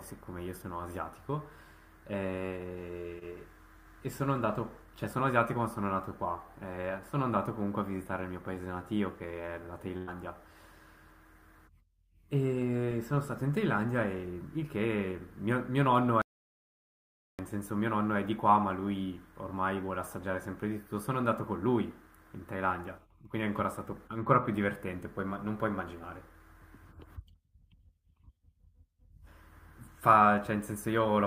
siccome io sono asiatico, eh, e sono andato, cioè sono asiatico ma sono nato qua. Eh, sono andato comunque a visitare il mio paese natio che è la Thailandia. E sono stato in Thailandia e il che mio, mio nonno è in senso mio nonno è di qua ma lui ormai vuole assaggiare sempre di tutto. Sono andato con lui in Thailandia, quindi è ancora stato ancora più divertente, puoi imma- non puoi immaginare. Fa, cioè, in senso io ho la